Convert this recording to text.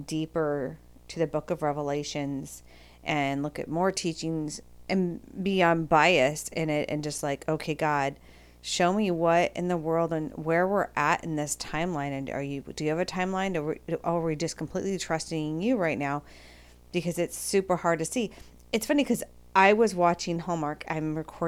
deeper to the book of Revelations and look at more teachings and be unbiased um, in it and just like, okay, God, show me what in the world and where we're at in this timeline. And are you, do you have a timeline? Or are we just completely trusting you right now? Because it's super hard to see it's funny because I was watching Hallmark. I'm recording